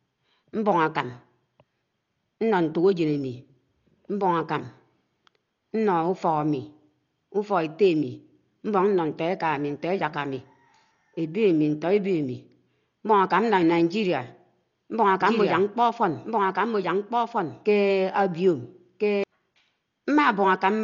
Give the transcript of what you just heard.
m̃bo̱n akam no̱ nto̱kejeṉ ãmi nno̱ úto̱k õmi, úto̱k ẽtte ãmi. m̃bo̱n ñno̱ ñto̱ éka ãni, ñto̱ eyaka ãmi, ebe àmi, ñto̱ ébe ami, m̃bo̱n ãkam ñño̱ Nigeria mbo̱n okam m̃mo̱ yák ñkpo̱ afo̱n ké ãbio̱m mma bo̱ng àkam